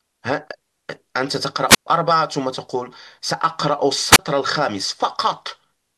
ها؟ أنت تقرأ أربعة ثم تقول سأقرأ السطر الخامس فقط